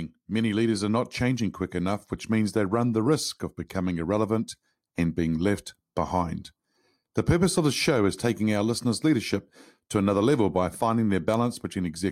Many leaders are not changing quick enough, which means they run the risk of becoming irrelevant and being left behind. The purpose of the show is taking our listeners' leadership to another level by finding their balance between executive